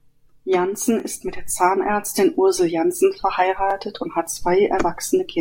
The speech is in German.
Jantzen ist mit der Zahnärztin Ursel Jantzen verheiratet und hat zwei erwachsene